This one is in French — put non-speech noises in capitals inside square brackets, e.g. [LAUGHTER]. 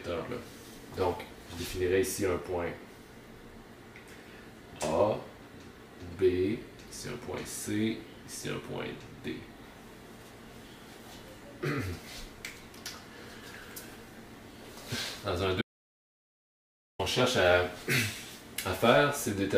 vecteurs-là. Donc, je définirai ici un point A, B, ici un point C, ici un point D. [CLEARS THROAT] Dans un qu'on cherche à, faire, c'est